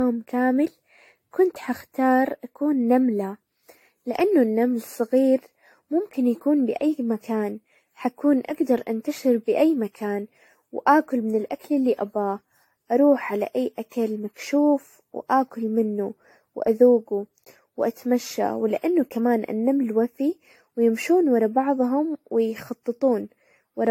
يوم كامل، كنت حختار اكون نملة، لانه النمل صغير ممكن يكون باي مكان، حكون اقدر انتشر باي مكان، واكل من الاكل اللي اباه، اروح على اي اكل مكشوف واكل منه واذوقه واتمشى، ولانه كمان النمل وفي ويمشون ورا بعضهم، ويخططون ورا